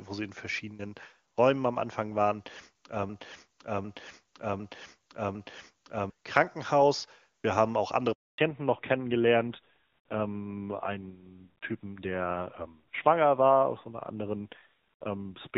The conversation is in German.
wo sie in verschiedenen Räumen am Anfang waren. Ähm, Krankenhaus. Wir haben auch andere Patienten noch kennengelernt ähm, einen Typen, der ähm, schwanger war aus einer anderen ähm,